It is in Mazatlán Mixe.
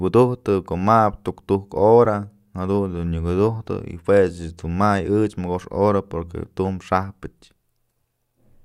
nyëkudujtë mabë tuktuk hora jadun dun nyëkudujtë y juë ëch dun may ëch mokoxk hora porque tum xajpëch.